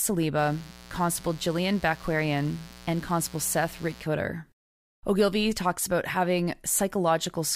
Saliba, Constable Jillian Bakwarian, and Constable Seth Ritkoder. Ogilvy talks about having psychological